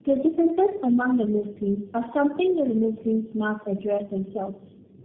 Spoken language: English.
the differences among the Muslims are something the Muslims must address themselves